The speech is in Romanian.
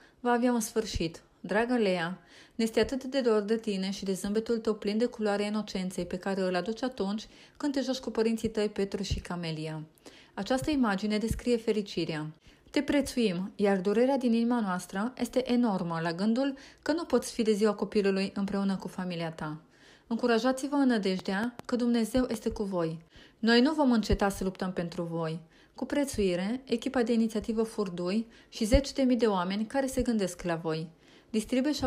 va avea un sfârșit. Dragă Lea, ne este atât de dor de tine și de zâmbetul tău plin de culoarea inocenței pe care îl aduci atunci când te joci cu părinții tăi Petru și Camelia. Această imagine descrie fericirea. Te prețuim, iar durerea din inima noastră este enormă la gândul că nu poți fi de ziua copilului împreună cu familia ta. Încurajați-vă în nădejdea că Dumnezeu este cu voi. Noi nu vom înceta să luptăm pentru voi. Cu prețuire, echipa de inițiativă Furdui și zeci de mii de oameni care se gândesc la voi. Distribuie și